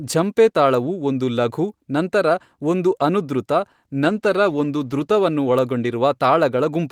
ಝಂಪೆ ತಾಳವು ಒಂದು ಲಘು, ನಂತರ ಒಂದು ಅನುದ್ರುತ, ನಂತರ ಒಂದು ದ್ರುತವನ್ನು ಒಳಗೊಂಡಿರುವ ತಾಳಗಳ